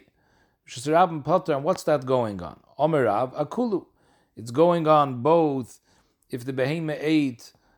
Bishosarabim Potter, and what's that going on? Omerav Akulu. It's going on both if the behemoth ate